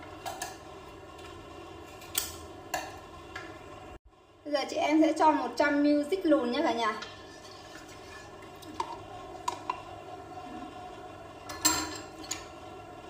giờ chị em sẽ cho 100 ml dích lùn nhé cả nhà